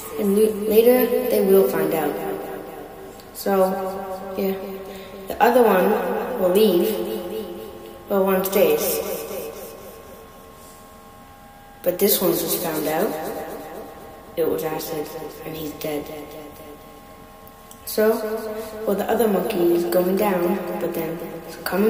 And later, they will find out. So, yeah. The other one will leave, but one stays. But this one just found out it was acid, and he's dead. So, well, the other monkey is going down, but then coming